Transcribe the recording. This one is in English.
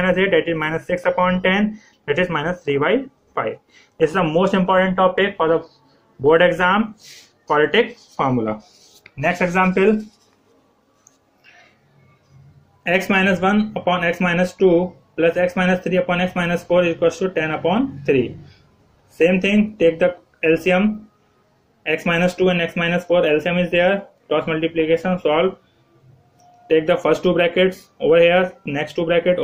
minus 8 that is minus 6 upon 10 that is minus 3 by 5 is the most important topic for the board exam quadratic formula. Next example x minus 1 upon x minus 2 plus x minus 3 upon x minus 4 equals to 10 upon 3. Same thing, take the LCM x minus 2 and x minus 4 LCM is there, cross multiplication, solve. Take the first two brackets over here, next two bracket